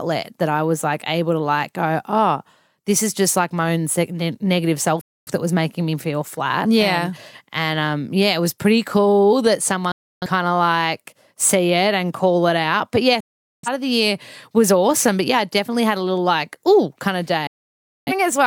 outlet that I was like able to like go, oh, this is just like my own sec- ne- negative self that was making me feel flat. Yeah. And, and um, yeah, it was pretty cool that someone kind of like see it and call it out. But yeah, of the year was awesome. But yeah, I definitely had a little like, ooh, kind of day. think as well,